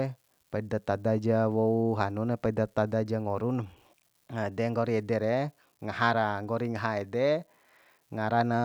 paida tada ja wou hanu na paida tada ja ngoru na nggori ede re ngaha ra nggori ngaha ede ngara na